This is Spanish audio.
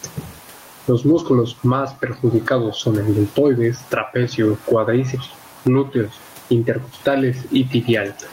Los músculos más perjudicados son el deltoides, trapecio, cuádriceps, glúteos, intercostales y tibial.